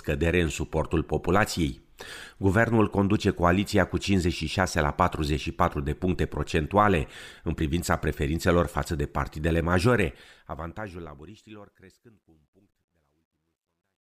scădere în suportul populației. Guvernul conduce coaliția cu 56 la 44 de puncte procentuale în privința preferințelor față de partidele majore, avantajul laburiștilor crescând cu un punct de la ultimul sondaj.